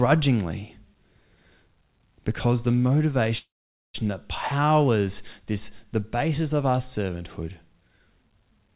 begrudgingly. Because the motivation that powers this, the basis of our servanthood,